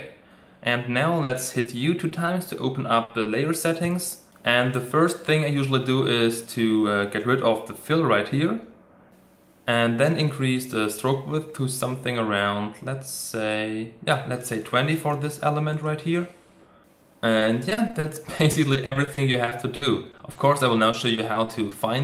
and now let's hit U two times to open up the layer settings. And the first thing I usually do is to uh, get rid of the fill right here and then increase the stroke width to something around, let's say, yeah, let's say 20 for this element right here. And yeah, that's basically everything you have to do. Of course, I will now show you how to fine